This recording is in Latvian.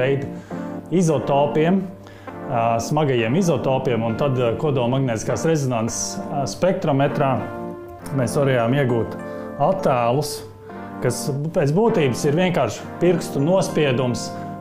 veidu izotopiem, uh, smagajiem izotopiem, un tad uh, kodolmagnētiskās rezonanses uh, spektrometrā mēs varējām iegūt attēlus, kas pēc būtības ir vienkārši pirkstu nospiedums